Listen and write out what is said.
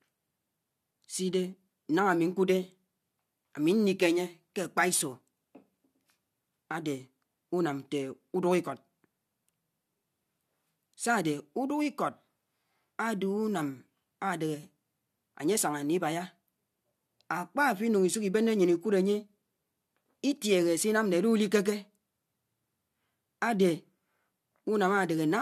side nañga ami ñkude, ami ñlike ange ké akpaiso ade unám nte udúk ikọd. Sa-ade udúkikud ade unám adehe ányè asañga ibáyá. Akpa afọ inung isuk imene anyin ikud ányè itiehe sinamne alulikeke ade unám adehe naha